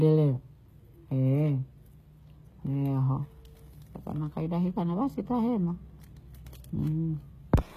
maendeleo eaho hapa nakaeda heka na basita hena